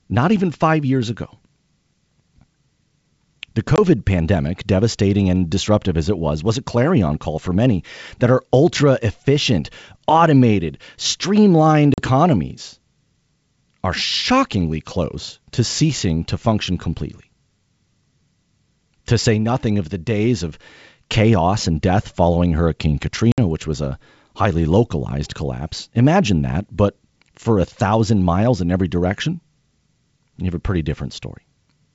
not even five years ago. The COVID pandemic, devastating and disruptive as it was, was a clarion call for many that our ultra efficient, automated, streamlined economies are shockingly close to ceasing to function completely. To say nothing of the days of chaos and death following Hurricane Katrina, which was a highly localized collapse, imagine that, but for a thousand miles in every direction you have a pretty different story.